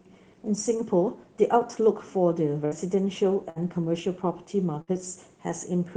in Singapore the outlook for the residential and commercial property markets has